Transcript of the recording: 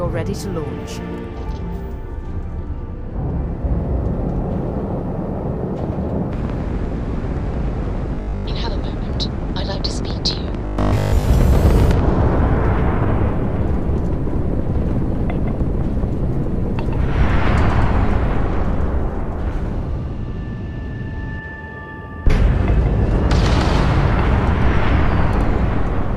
you're ready to launch.